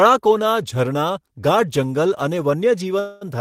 તળાકોના ઝરણા, ગાઢ જંગલ અને વન્યજીવન